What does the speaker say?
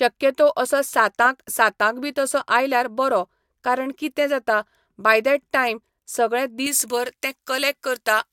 शक्यतो असो सातांक सातांक बी तसो आयल्यार बरो कारण कितें जाता बाय डॅट टायम सगळें दीस भर तें कलॅक्ट करता